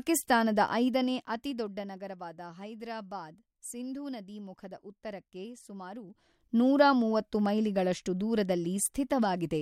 ಪಾಕಿಸ್ತಾನದ ಐದನೇ ಅತಿದೊಡ್ಡ ನಗರವಾದ ಹೈದರಾಬಾದ್, ಸಿಂಧೂ ನದಿ ಮುಖದ ಉತ್ತರಕ್ಕೆ ಸುಮಾರು ನೂರ ಮೂವತ್ತು ಮೈಲಿಗಳಷ್ಟು ದೂರದಲ್ಲಿ ಸ್ಥಿತವಾಗಿದೆ.